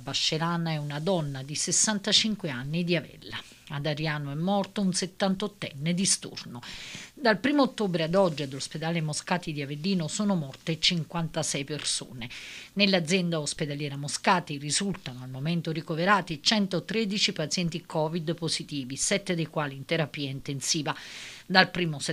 Bascerana e una donna di 65 anni di Avella. Ad Ariano è morto un 78enne di Sturno. Dal 1 ottobre ad oggi all'ospedale Moscati di Avellino sono morte 56 persone. Nell'azienda ospedaliera Moscati risultano al momento ricoverati 113 pazienti Covid positivi, 7 dei quali in terapia intensiva. Dal 1